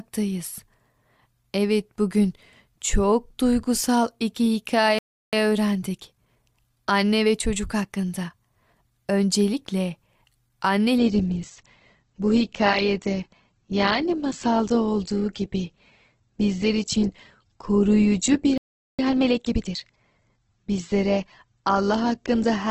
bulunmaktayız. Evet bugün çok duygusal iki hikaye öğrendik anne ve çocuk hakkında. Öncelikle annelerimiz bu hikayede yani masalda olduğu gibi bizler için koruyucu birer melek gibidir. Bizlere Allah hakkında her